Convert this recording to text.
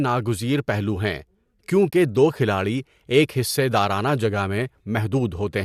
ناگزیر پہلو ہیں کیونکہ دو کھلاڑی ایک حصہ دارانہ جگہ میں محدود ہوتے